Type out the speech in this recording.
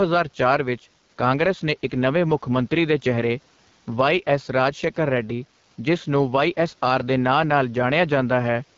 ਹਜ਼ਾਰ ਚਾਰ ਵਿੱਚ ਕਾਂਗਰਸ ਨੇ ਇਕ ਨਵੇਂ ਮੁੱਖ ਮੰਤਰੀ ਦੇ ਚਿਹਰੇ ਵਾਈ. ਐੱਸ. ਰਾਜਸ਼ੇਖਰ ਰੈੱਡੀ, ਜਿਸ ਨੂੰ ਵਾਈ. ਐੱਸ. ਆਰ.ਦੇ ਨਾਂ ਨਾਲ ਜਾਣਿਆ ਜਾਂਦਾ ਹੈ,